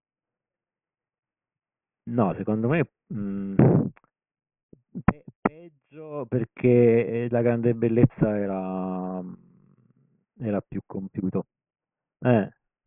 No, secondo me mh, pe- peggio perché eh, la grande bellezza era, era più compiuto. Eh,